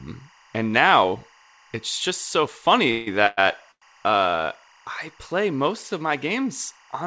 and now it's just so funny that uh, I play most of my games on